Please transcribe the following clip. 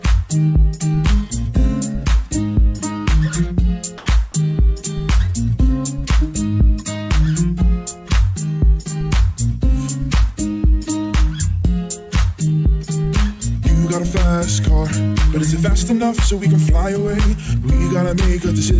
just enough so we can fly away. We gotta make a